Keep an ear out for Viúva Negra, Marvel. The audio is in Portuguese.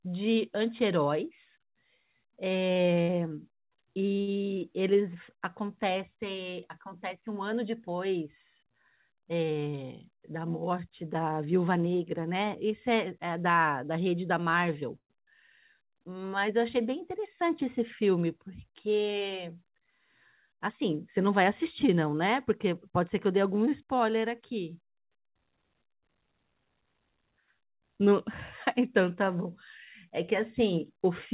de anti-heróis. É, e eles acontecem acontece um ano depois é, da morte da Viúva Negra, né? Esse é, é da, da rede da Marvel. Mas eu achei bem interessante esse filme, porque, assim, você não vai assistir, não, né? Porque pode ser que eu dê algum spoiler aqui. No- Então tá bom. É que, assim, o